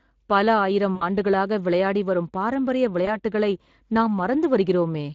பல ஆயிரம் ஆண்டுகளாக விளையாடி வரும் பராம்பரிய விளையாட்டுகளை நாம் மறந்து வருகிறோமே